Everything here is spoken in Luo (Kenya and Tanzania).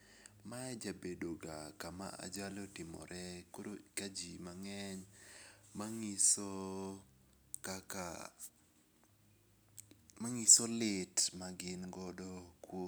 mae jabedo ga kama ajali otimore koro ka ji mangeny manyiso kaka manyiso lit magin godo kuom